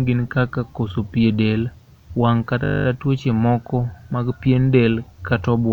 gin kaka koso pii e del, wang' kata tuoche moko mag pien del kata